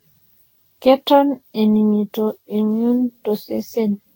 Keton aningito emion tosesen.